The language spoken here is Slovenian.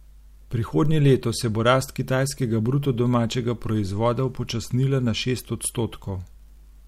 Prihodnje leto se bo rast kitajskega bruto domačega proizvoda upočasnila na šest odstotkov.